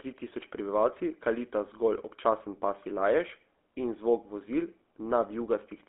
tri tisoč prebivalci kalita zgolj občasen pasji lajež in zvok vozil na vijugastih